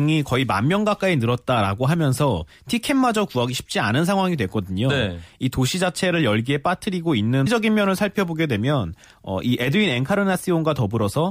거의 만 명 가까이 늘었다라고 하면서 티켓마저 구하기 쉽지 않은 상황이 됐거든요. 네. 이 도시 자체를 열기에 빠뜨리고 있는 경기적인 면을 살펴보게 되면 어, 이 에드윈 엔카르나시온과 더불어서